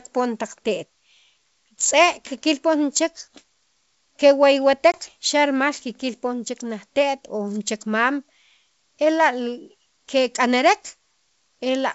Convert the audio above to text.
pon taq te't tz'e' kikil pon jun chek kewaywatek xa' rimal kikil pon chek naj te't o jun chek mam ela' kek'anarek ela'